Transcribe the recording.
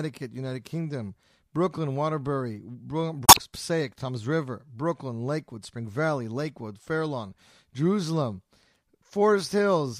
Connecticut, United Kingdom, Brooklyn, Waterbury, Bronx, Passaic, Toms River, Brooklyn, Lakewood, Spring Valley, Lakewood, Fairlawn, Jerusalem, Forest Hills,